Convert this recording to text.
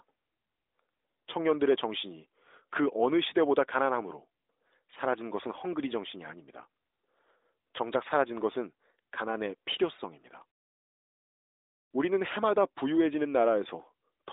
청년들의 정신이 그 어느 시대보다 가난함으로 사라진 것은 헝그리 정신이 아닙니다. 정작 사라진 것은 가난의 필요성입니다. 우리는 해마다 부유해지는 나라에서